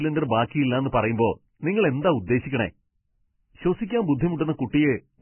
Cylinder ബാക്കിയില്ലാന്ന് പറയുമ്പോ നിങ്ങൾ എന്താ ഉദ്ദേശിക്കണേ ? ശ്വസിക്കാൻ ബുദ്ധിമുട്ടുന്ന കുട്ടിയെ